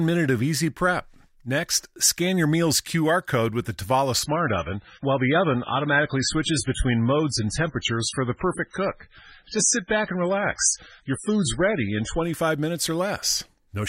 minute of easy prep. Next, scan your meal's QR code with the Tovala Smart Oven, while the oven automatically switches between modes and temperatures for the perfect cook. Just sit back and relax. Your food's ready in 25 minutes or less. No